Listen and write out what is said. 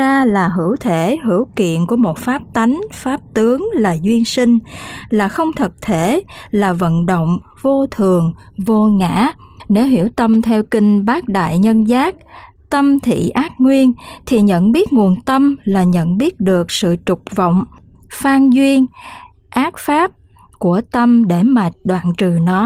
ra là hữu thể hữu kiện của một pháp tánh pháp tướng là duyên sinh là không thật thể là vận động vô thường vô ngã nếu hiểu tâm theo kinh bát đại nhân giác tâm thị ác nguyên thì nhận biết nguồn tâm là nhận biết được sự trục vọng phan duyên ác pháp của tâm để mà đoạn trừ nó